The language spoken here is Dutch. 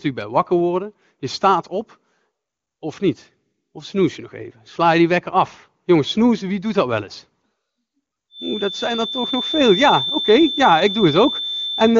natuurlijk bij wakker worden. Je staat op, of niet. Of snoes je nog even. Sla je die wekker af. Jongens, snoezen, wie doet dat wel eens? Oeh, dat zijn er toch nog veel. Ja, oké, ja, ik doe het ook. En